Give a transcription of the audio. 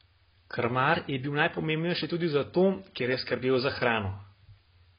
Krmar je bil najpomembnejši tudi zato, ker je skrbel za hrano.